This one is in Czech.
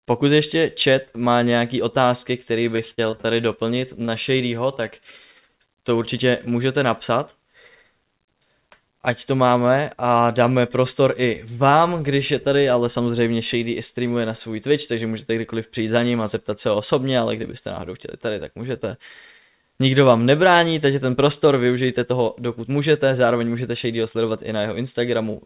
Pokud ještě chat má nějaké otázky, které bych chtěl tady doplnit na Shadyho, tak to určitě můžete napsat. Ať to máme a dáme prostor i vám, když je tady, ale samozřejmě Shady i streamuje na svůj Twitch, takže můžete kdykoliv přijít za ním a zeptat se osobně, ale kdybyste náhodou chtěli tady, tak můžete. Nikdo vám nebrání, takže ten prostor využijte toho, dokud můžete. Zároveň můžete Shadyho sledovat i na jeho Instagramu